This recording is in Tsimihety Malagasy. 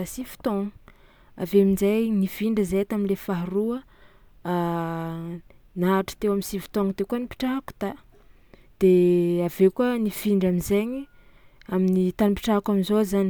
za sivy taogno avy eo amin-jay nifindra zahay tam'le faharoa naharitra teo am'sivy taogno teo koa nipetrahako ta de avy eo koa nifindra am'izaigny amin'ny tany ipetrahako am'zao zany